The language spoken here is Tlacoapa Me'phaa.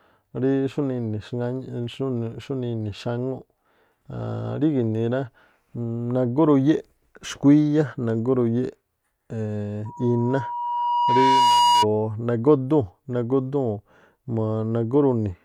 rí xúnii ini̱ xŋáñ xúnii ini̱ xáŋúu̱ꞌ ann- rí ginii rá nagóruyéꞌ xkhuíyá, nagóruyéꞌ iná rí magoo nagodúu̱n nagóruni̱